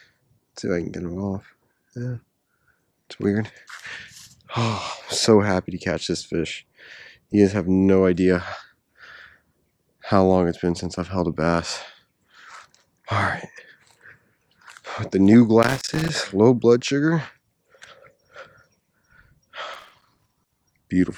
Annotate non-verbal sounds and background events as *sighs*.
See if I can get them off. Yeah. It's weird. Oh, *sighs* I'm so happy to catch this fish. You guys have no idea how long it's been since I've held a bass. All right. With the new glasses, low blood sugar. *sighs* Beautiful.